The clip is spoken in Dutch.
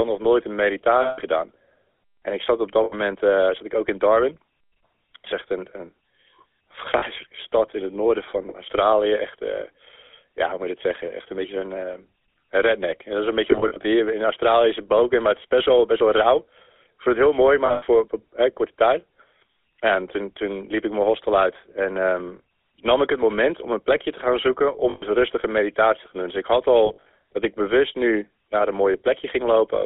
nog nooit een meditatie gedaan. En ik zat op dat moment, eh, zat ik ook in Darwin. Het is echt een, een stad in het noorden van Australië. Echt, ja, hoe moet je dit zeggen? Echt een beetje zo'n redneck. En dat is een beetje een woord dat hier in Australië is boken, maar het is best wel, best wel rauw. Ik vond het heel mooi, maar voor hè, korte tijd. En toen, toen liep ik mijn hostel uit en ehm, nam ik het moment om een plekje te gaan zoeken om dus rustige meditatie te doen. Dus ik had al dat ik bewust nu naar een mooie plekje ging lopen